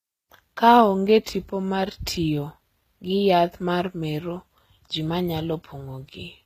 Ka onge tipo mar tiyo gi yath ma mero ji ma nyalo pong’ogi.